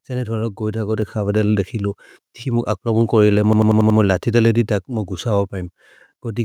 जनु धरनक् गोइथकोदे खपदल देखिलो थि मोइ अग्परमोन् कोरेले। मोइ लति तलेदि तक् मोइ गुसहौ पैम् को